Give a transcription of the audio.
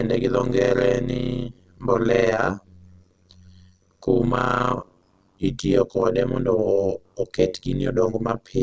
gi dho ngere ni mbolea kuma itiyo kode mondo oket gini odong mapiyo